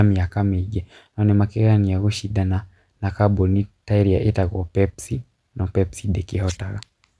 mĩaka mĩingĩ. No nĩmakĩgeragia a gũcindana na kambuni ta ĩrĩa ĩtagwo Pepsi, no Pepsi ndĩkĩhotaga.